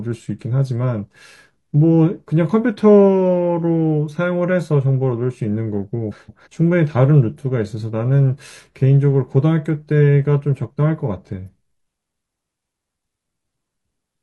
얻을 수 있긴 하지만 뭐 그냥 컴퓨터로 사용을 해서 정보를 얻을 수 있는 거고 충분히 다른 루트가 있어서 나는 개인적으로 고등학교 때가 좀 적당할 것 같아.